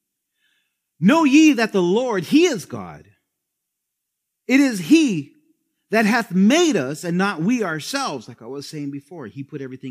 Know ye that the Lord, he is God. It is he that hath made us and not we ourselves. Like I was saying before, he put everything